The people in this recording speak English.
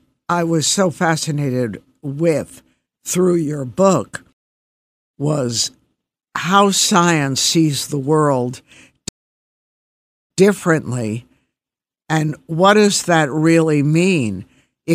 I was so fascinated with through your book was how science sees the world differently and what does that really mean